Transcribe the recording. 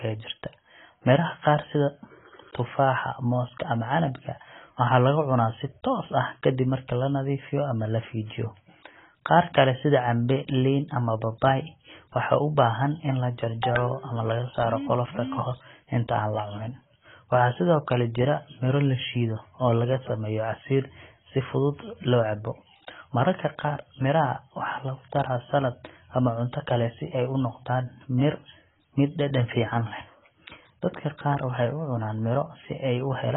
kaga jirta. Miraha qaar sida tufaaxa, mooska ama canabka waxaa lagu cunaa si toos ah kadib marka la nadiifiyo ama la feejiyo. Qaar kale sida cambe, liin ama babaay waxaa u baahan in la jarjaro ama laga saaro qolofta ka hor inta aan la cunin. Waxaa sidoo kale jira miro la shiido oo laga sameeyo casiir si fudud loo cabo. Mararka qaar miraha waxaa lagu daraa salad ama cunto kale si ay u noqdaan mid dhadhan fiican leh. Dadka qaar waxay u cunaan miro si ay u helaan